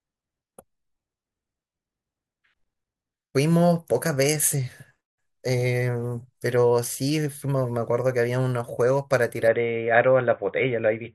Fuimos pocas veces. Eh, pero sí, fuimos- me acuerdo que había unos juegos para tirar eh, aros a las botellas, ¿lo habéis